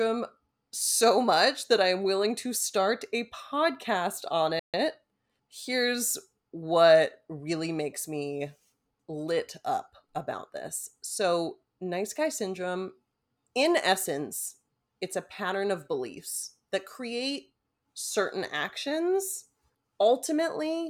so much that I'm willing to start a podcast on it? Here's what really makes me lit up about this. So, nice guy syndrome, in essence, it's a pattern of beliefs that create certain actions. Ultimately,